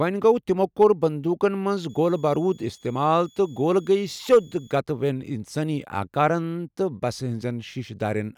وونہِ گو تِمو كور بندوٗقن منز گولہٕ بوروٗد استمال ، تہٕ گولہٕ گیہ سیود گتٕہ وین اِنسٲنی آكارن تہٕ بسہِ ہنزین شیشہِ دارین